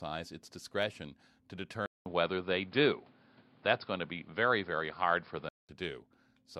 its discretion to determine whether they do. That's going to be very, very hard for them to do. So